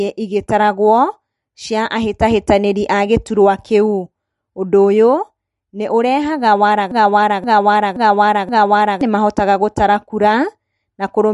igĩtaragwo, cia ahĩtahĩtanĩri a gĩturwa kĩu. Ũndũ ũyũ nĩ ũrehaga waragania, nĩmahotaga gũtara kura na